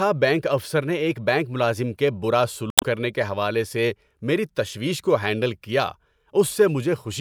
bank افسر نے ایک بینک ملازم کے برا سلوک کرنے کے حوالے سے میری تشویش کو ہینڈل کیا، اس سے مجھے خوشی